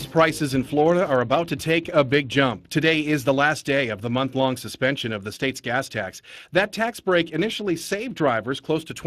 prices in Florida are about to take a big jump. Today is the last day of the month long suspension of the state's gas tax. That tax break initially saved drivers close to